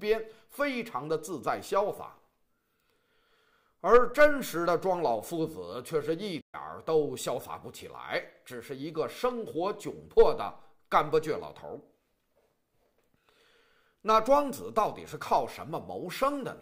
边，非常的自在潇洒。而真实的庄老夫子却是一儿都潇洒不起来，只是一个生活窘迫的干巴倔老头儿。那庄子到底是靠什么谋生的呢？